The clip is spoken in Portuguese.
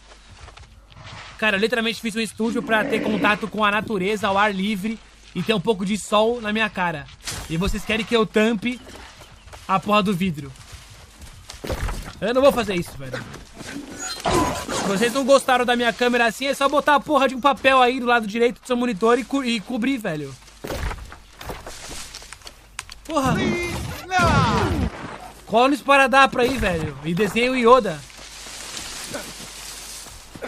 Cara, eu literalmente fiz um estúdio para ter contato com a natureza, ao ar livre e ter um pouco de sol na minha cara. E vocês querem que eu tampe a porra do vidro. Eu não vou fazer isso, velho. Se vocês não gostaram da minha câmera assim, é só botar a porra de um papel aí do lado direito do seu monitor e, co e cobrir, velho. Porra! Cola no esparadrapo aí, velho. E desenhei o Yoda.